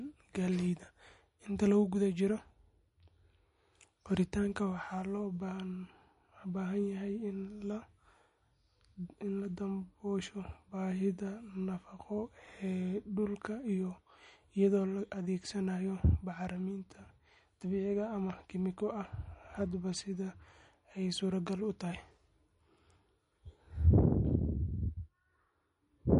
inta lagu jiro beeritanka waxaa fican in ladawosho bahida.